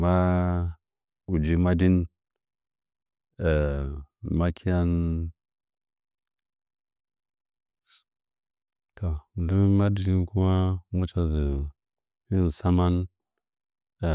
maa uji madin maken toh nze madkin kuma macha gə tsaman